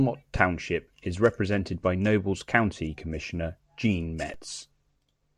Township is represented by Nobles County Commissioner Gene Metz.